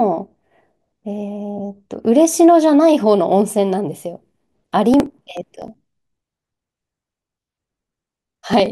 の、えっと、嬉野じゃない方の温泉なんですよ。あり、えっと、は